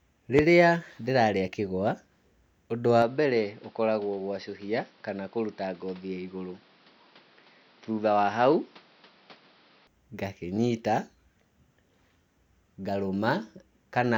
Rĩrĩa ndĩrarĩa kĩgwa, ũndũ wa mbere ũkoragwo gwacũhia kana kũruta ngothi ya igũrũ. Thutha wa hau, ngakĩnyita ngarũma kana